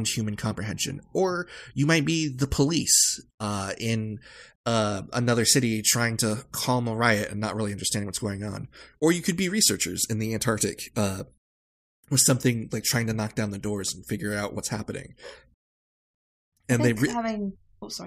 human comprehension. Or you might be the police uh, in uh, another city trying to calm a riot and not really understanding what's going on. Or you could be researchers in the Antarctic. Uh, with something like trying to knock down the doors and figure out what's happening and they re- having. Oh, sorry.